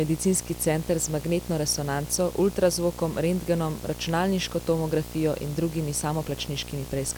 medicinski center z magnetno resonanco, ultrazvokom, rentgenom, računalniško tomografijo in drugimi samoplačniškimi